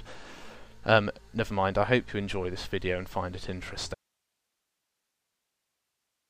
Um, never mind, I hope you enjoy this video and find it interesting.